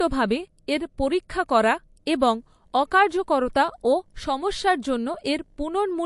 এর পরীক্ষা করা এবং অকার্যকরতা ও সমস্যার জন্য এর পুনর্মূল্যায়ন